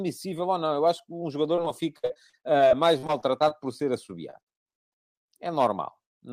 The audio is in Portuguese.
inadmissível ou não. Eu acho que um jogador não fica ah, mais maltratado por ser assobiado. É normal.